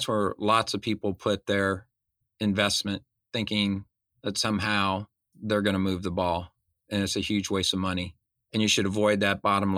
where lots of people put their investment thinking that somehow they're going to move the ball. And it's a huge waste of money. And you should avoid that bottom